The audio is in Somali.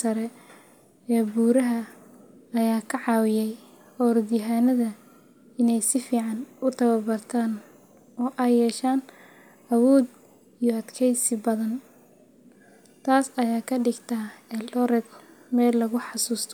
sare ee buuraha ayaa ka caawiya orodyahanada inay si fiican u tababartaan oo ay yeeshaan awood iyo adkaysi badan. Taas ayaa ka dhigta Eldoret meel lagu xasuusto